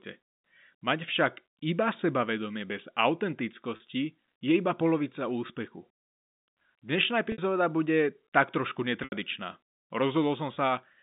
Mať však iba sebavedomie bez autentickosti je iba polovica úspechu. Dnešná epizóda bude tak trošku netradičná. Rozhodol som sa